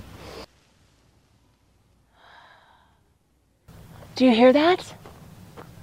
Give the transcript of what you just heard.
Do you hear that?